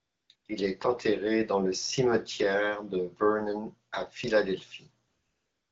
Il est enterré dans le cimetière de Vernon à Philadelphie.